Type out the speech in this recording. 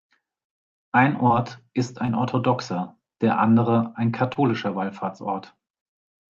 Ein Ort ist ein orthodoxer, der andere ein katholischer Wallfahrtsort.